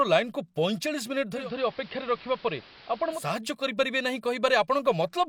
ଲାଇନକୁ ୪୫ minute ଧରି ଅପେକ୍ଷାରେ ରଖିବା ପରେ ଆପଣ ମୋତେ ସାହାଯ୍ୟ କରିପାରିବେ ନାହିଁ କହିବାରେ ଆପଣଙ୍କ ମତଲବ